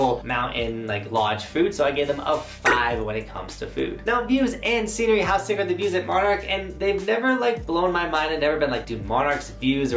mountain like lodge food. So I gave them a five when it comes to food. Now views and scenery, how sick are the views at Monarch? And they've never like blown blown my mind it never been like, dude, Monarch's views, or